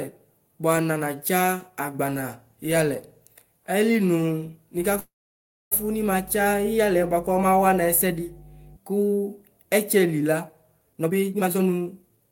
bua nanatsa agbana iyalɛ. Ayili nu nikafu niŋatsa iyalɛ buaku ɔmawanɔ ɛsɛdi ku ɛtsɛlɩ la nɔbi nimazɔ nʋ